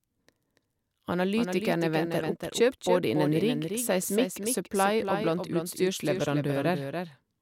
Analytikerne venter oppkjøp både innen rigg, seismikk, supply og blant utstyrsleverandører.